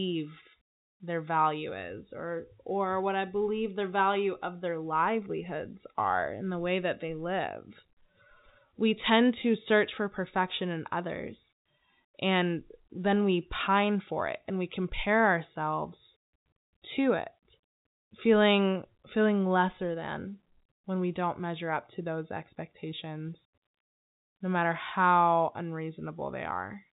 their value is or or what I believe their value of their livelihoods are and the way that they live. We tend to search for perfection in others and then we pine for it and we compare ourselves to it, feeling feeling lesser than when we don't measure up to those expectations, no matter how unreasonable they are.